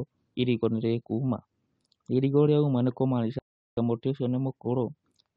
irigũ nĩrĩkuma. Irigũ rĩauma nĩkũmanica mũtĩ ũcio nĩ mũkũrũ.